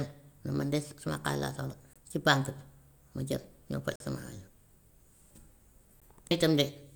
ne ma de suma xaalis laa soxla ci banque bi ma jël ñëw faj suma aajo. Itam de